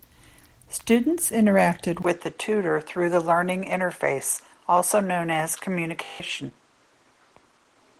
Students interact with the tutor through the learning interface, also known as communication.